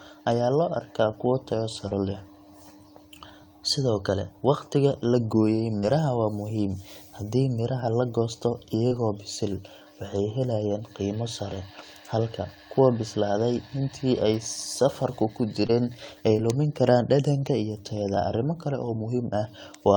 ayaa loo arkaa kuwo tayo sare leh. Sidoo kale, waqtiga la gooyey miraha waa muhiim. Haddii midhaha la goosto iyagoo bisil, waxay helayaan qiimo sare, halka kuwa bislaaday intii ay safarka ku jireen ay lumin karaan dhadhanka iyo tayada. Arrimo kale oo muhiim ah waa